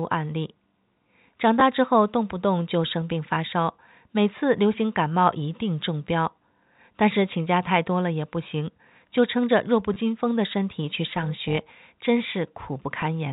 案例。长大之后，动不动就生病发烧，每次流行感冒一定中标，但是请假太多了也不行。”就撑着弱不禁风的身体去上学，真是苦不堪言